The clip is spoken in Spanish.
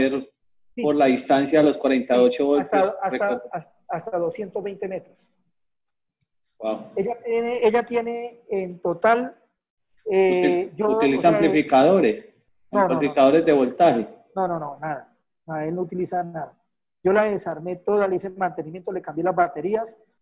saber por la distancia los 48 voltios. hasta 220 metros. Ella, tiene, ella tiene en total... Eh, utiliza amplificadores, amplificadores de voltaje. No, no, no, nada, Él no utiliza nada. Yo la desarmé toda, le hice mantenimiento, le cambié las baterías.